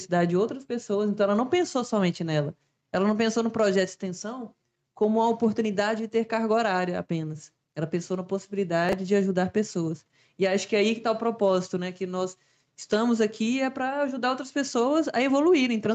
necessidades de outras pessoas, então ela não pensou somente nela. Ela não pensou no projeto de extensão como a oportunidade de ter carga horária apenas. Ela pensou na possibilidade de ajudar pessoas. E acho que é aí que está o propósito, né? Que nós estamos aqui é para ajudar outras pessoas a evoluírem,